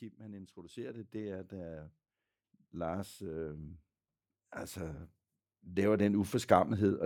Kim han introducerer det, det er, da Lars øh, altså, laver den uforskammelighed at